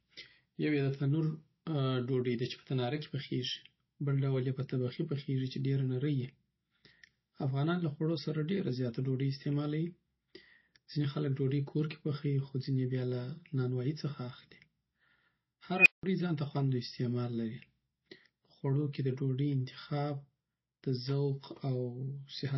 یو یې دتنور دوډی ده چی په تناره کی پخیږی بل ډول یی په تبخی پخیږی چی ډیره نری وی افغانان له خوړو سره ډیره زیاته دوډوی استعالوی ځینی خلک ډوډی کور کی پخویی خو ځینی یی بیا له نان وایی څخه اخلی هره ‌‌‌‌‌‌ډوډۍ ځانته خوند او استعمال لري. په خوړو کی د ډوډۍ انتخاب د ذوق او صحت